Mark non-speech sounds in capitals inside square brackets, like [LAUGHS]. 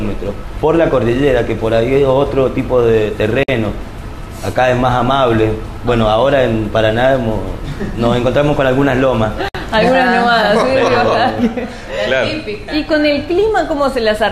kilómetros por la cordillera, que por ahí es otro tipo de terreno. Acá es más amable. Bueno, ahora en Paraná nos encontramos con algunas lomas. Algunas [LAUGHS] lomadas, sí, [LAUGHS] Y con el clima, ¿cómo se las